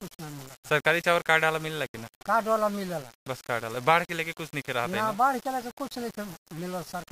कुछ ना मिला सरकारी चावल कार्ड वाला मिलला कि ना कार्ड वाला मिलला बस कार्ड वाला बाढ़ के लेके कुछ नहीं रहा बाढ़ के लेके कुछ नहीं मिलल सरकार